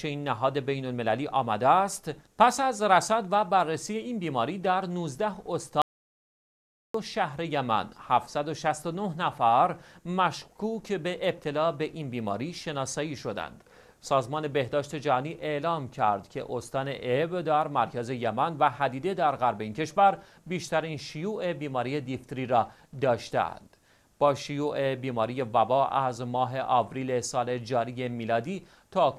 این نهاد بین المللی آمده است پس از رصد و بررسی این بیماری در 19 استان شهر یمن 769 نفر مشکوک به ابتلا به این بیماری شناسایی شدند سازمان بهداشت جهانی اعلام کرد که استان اب در مرکز یمن و حدیده در غرب این کشور بیشترین شیوع بیماری دیفتری را داشتند با شیوع بیماری وبا از ماه آوریل سال جاری میلادی تا